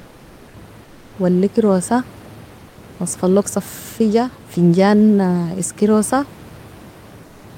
walikerosa masfalog safija finjan iskerosa